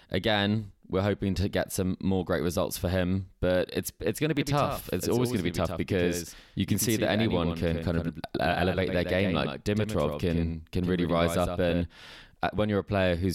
again, we're hoping to get some more great results for him. But it's it's going to be tough. It's always going to be tough because you can see that anyone can kind of uh, elevate their game. Like Dimitrov can can really rise up, and uh, when you're a player who's